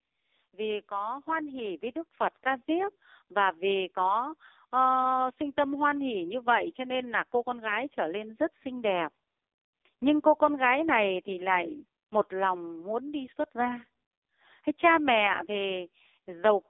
vì có hoan hỉ với đức phật ca diếp và vì có uh, sinh tâm hoan hỉ như vậy cho nên là cô con gái trở lên rất xinh đẹp nhưng cô con gái này thì lại một lòng muốn đi xuất gia hay cha mẹ thì giàu